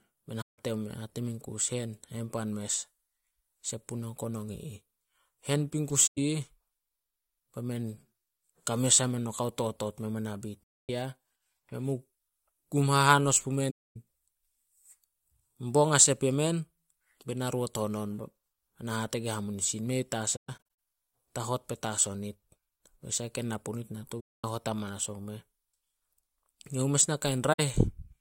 Be men hate mui kus, "Hainpan mes sep punao konong i ih." Hen pui kus ih, be men kame sai men o kao totot, men ma na bit. ah, gum hahanos pumen bong a sep e men, bei narout e hon on. Be na hate gue hamunisin, "Mei tas ah, ta hot petas o nit, mei sai ken na punit natu." men hot amans o mu meh. Youh mes nakai raeh